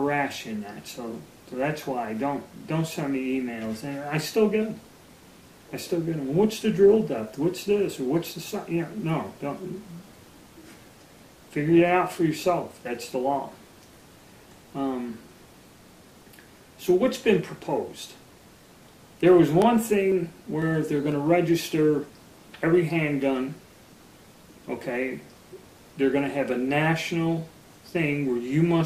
harass you in that. So, so that's why I don't don't send me emails. And I still get them. I still get them. What's the drill depth? What's this? What's the size? Yeah, no, don't. Figure it out for yourself. That's the law. Um, so what's been proposed? There was one thing where they're going to register every handgun, okay, they're going to have a national thing where you must